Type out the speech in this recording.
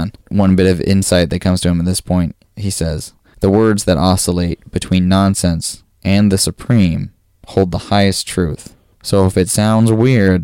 One bit of insight that comes to him at this point, he says, the words that oscillate between nonsense and the supreme hold the highest truth so if it sounds weird